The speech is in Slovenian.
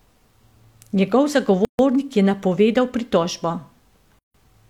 Njegov zagovornik je napovedal pritožbo.